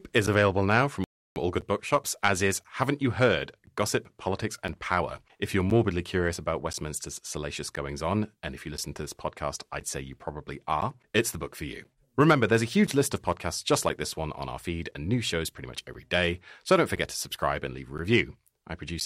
is available now from all good bookshops, as is Haven't You Heard? Gossip, Politics, and Power. If you're morbidly curious about Westminster's salacious goings on, and if you listen to this podcast, I'd say you probably are, it's the book for you. Remember, there's a huge list of podcasts just like this one on our feed and new shows pretty much every day, so don't forget to subscribe and leave a review. I produce